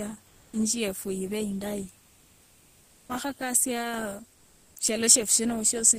inji yefu ibe indayi. Khwakhakasia shialo siefu shino shiosi